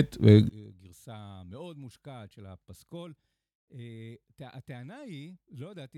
אה, גרסה מאוד מושקעת של הפסקול. אה, הטענה היא, לא ידעתי,